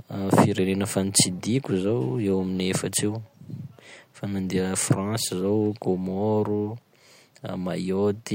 Firenena fa notsidihako zao eo amin'ny efatsy eo: fa nandeha France zaho, Kaomoro, Mayotte